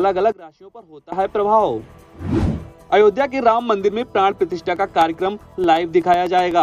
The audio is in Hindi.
अलग अलग राशियों पर होता है प्रभाव अयोध्या के राम मंदिर में प्राण प्रतिष्ठा का कार्यक्रम लाइव दिखाया जाएगा